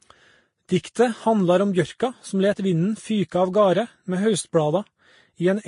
Diktet handlar om bjørka som let vinden fyka avgarde med haustblada i ein